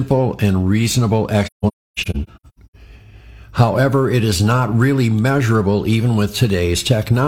simple and reasonable explanation. However, it is not really measurable even with today's